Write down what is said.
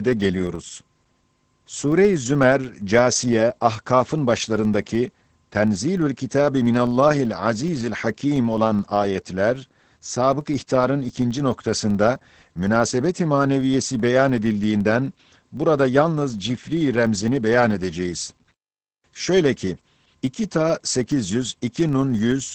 geliyoruz. Sure-i Zümer, Casiye, Ahkaf'ın başlarındaki Tenzilül Kitabi minallahil azizil hakim olan ayetler, sabık ihtarın ikinci noktasında münasebeti maneviyesi beyan edildiğinden burada yalnız cifri remzini beyan edeceğiz. Şöyle ki, 2 ta 800, 2 nun 100,